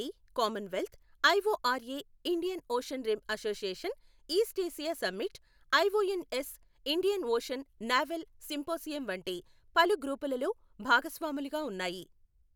, Commonwealth, IOR A Indian Ocean Rim Association East Asia Summit, ION S Indian Ocean Naval Symposium వంటి పలు గ్రూపులలో భాగస్వాములుగా ఉన్నాయి.